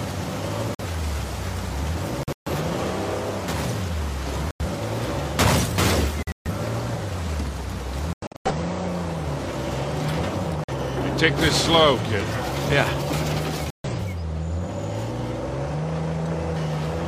Take this slow, kid. Yeah.